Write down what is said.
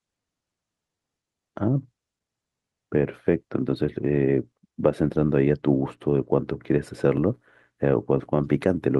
Ah, perfecto. Entonces eh, vas entrando ahí a tu gusto de cuánto quieres hacerlo eh, o cuán, cuán picante lo